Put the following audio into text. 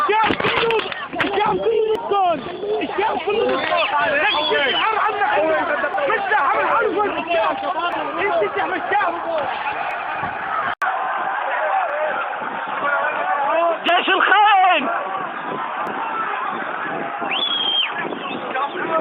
جيش الخير